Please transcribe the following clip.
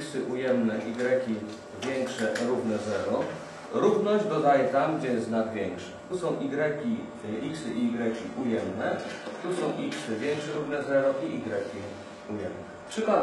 x ujemne, y większe równe 0. Równość dodaję tam, gdzie jest znak większy. Tu są y, x i y ujemne, tu są x większe równe 0 i y ujemne. Przypadek